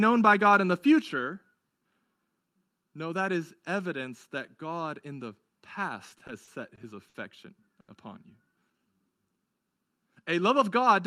known by God in the future. No, that is evidence that God in the past has set his affection upon you. A love of God